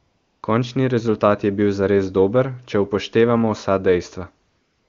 Končni rezultat je bil zares dober, če upoštevamo vsa dejstva.